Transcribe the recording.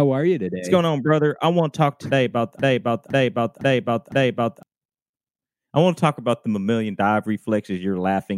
How are you today? What's going on, brother? I want to talk today about. I want to talk about the mammalian dive reflexes. You're laughing